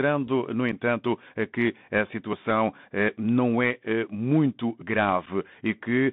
considerando, no entanto, que a situação é não é eh, muito grave e que